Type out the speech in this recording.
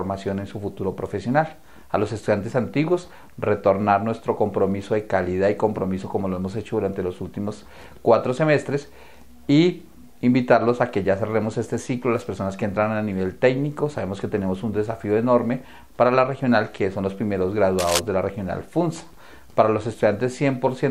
formación en su futuro profesional a los estudiantes antiguos, retornar nuestro compromiso de calidad y compromiso como lo hemos hecho durante los últimos cuatro semestres y invitarlos a que ya cerremos este ciclo, las personas que entran a nivel técnico, sabemos que tenemos un desafío enorme para la regional, que son los primeros graduados de la regional FUNSA. Para los estudiantes 100%